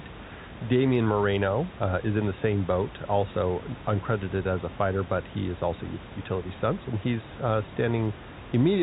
Damian Moreno uh, is in the same boat, also uncredited as a fighter, but he is also u- utility stunts, and he's uh, standing immediately